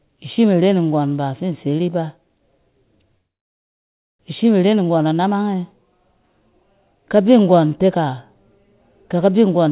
ishim iren nggɔn ba fi nse ari ba, i shim iren nggɔn anamang e, ka bi ngɣon ntek a, ke ka bi nggɔn